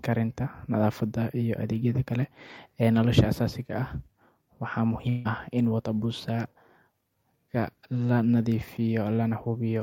karinta, nadaafadda iyo adeegyada kale ee nolosha aasaasiga ah. Waxaa muhiim ah in water bozer-ka la nadiifiyo lana hubiyo